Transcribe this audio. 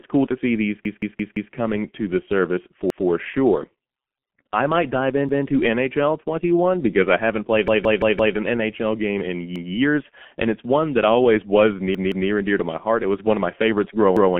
it's cool to see these coming to the service for sure. I might dive into NHL 21 because I haven't played an NHL game in years, and it's one that always was near and dear to my heart. It was one of my favorites growing